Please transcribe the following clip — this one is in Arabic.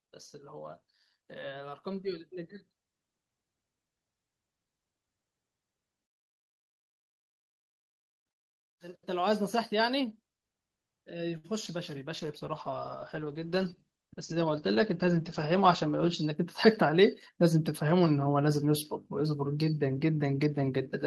بس اللي هو آه، الارقام دي انت لو عايز نصيحتي يعني آه، يخش بشري بشري بصراحة حلو جدا بس زي ما قلت لك انت لازم تفهمه عشان ما يقولش انك انت ضحكت عليه لازم تفهمه ان هو لازم يصبر ويصبر جدا جدا جدا جدا